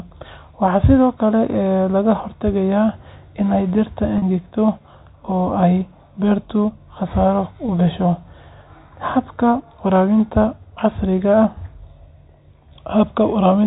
Waxaa sidoo kale lagaga hortagaa inay dhirta engegaan oo ay beertu khasaaro u gasho. Habkan waraabinta casriga